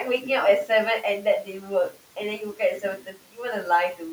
waking up at seven and that didn't work and then you woke up at seven thirty you want to lie to